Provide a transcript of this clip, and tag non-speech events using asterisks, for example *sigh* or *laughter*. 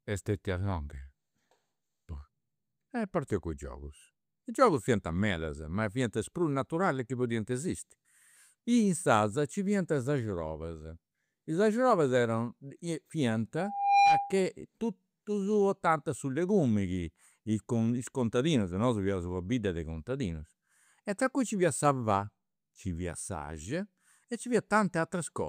est stetia longa. *hesitation* E parteus cun is giogus, i' giogus fiant medas ma fiant is prus naturali chi podiant esisti. Insaras nci fiant is arxiobas, is arxiobas erano, *hesitation* fiant a che totus portant su legumi chi is *hesitation* is contadinus, nosu fiaus una bidda de contadinus, e tra cui nci fiat sa faa, nci fiat s'axia, e nci fiat tantas ateras